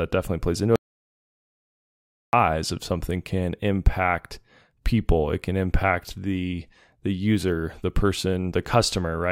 that definitely plays into size of something can impact people. It can impact the the user, the person, the customer, right?